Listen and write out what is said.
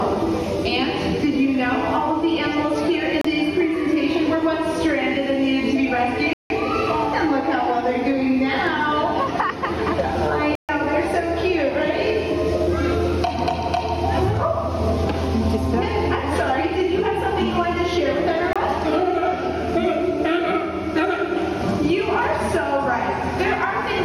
There are things